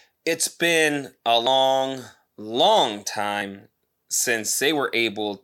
it's been a long, long time since they were able